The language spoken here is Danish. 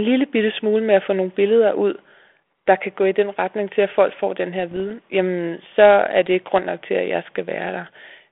lille bitte smule med at få nogle billeder ud, der kan gå i den retning til, at folk får den her viden, jamen så er det grund nok til, at jeg skal være der.